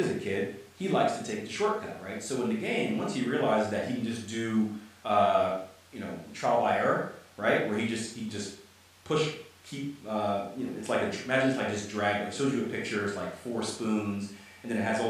as a kid, he likes to take the shortcut, right? So in the game, once he realizes that he can just do uh, you know trial by error, right? Where he just he just push keep uh, you know it's like a imagine it's like just drag it shows you a picture it's like four spoons and then it has all